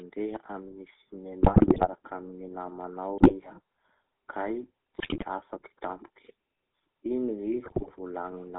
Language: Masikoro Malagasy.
handeha amy gny sinema niaraky amy gny namanao iha, kay tsy afaky tampoky. Ino gny hovolagninao?